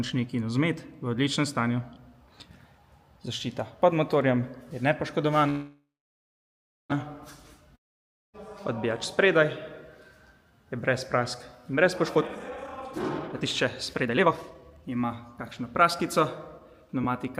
končnik in vzmet v odličnem stanju. Zaščita pod motorjem je nepoškodovana, odbijač spredaj je brez prask in brez poškodb, letišče spredaj levo, ima kakšno praskico, pneumatika,